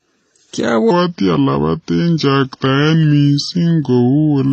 Kiabwoti alapat eng chaktaet missing kou